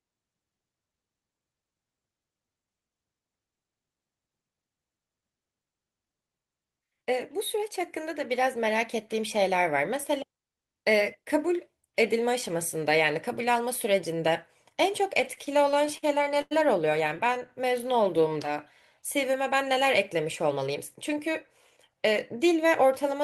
E, bu süreç hakkında da biraz merak ettiğim şeyler var. Mesela e, kabul edilme aşamasında yani kabul alma sürecinde en çok etkili olan şeyler neler oluyor? Yani ben mezun olduğumda CV'me ben neler eklemiş olmalıyım? Çünkü E, dil ve ortalama